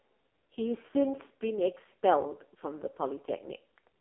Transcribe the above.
he since been expelled from the polytechnic